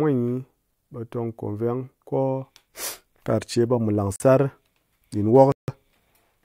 mwa gyi ɓe tong ko veng kɨ parche ɓe mu langsar ɗin wok.